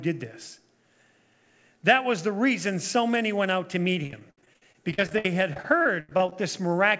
did this. That was the reason so many went out to meet him, because they had heard about this miraculous